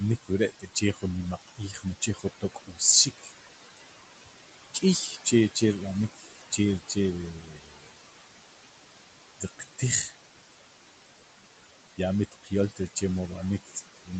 wre'taq che jun nima q'iij mu che jun tok'wxik, k'iy che che rb'anik che che rii tiq tiij, yamiiy tiq yool chemo rb'anik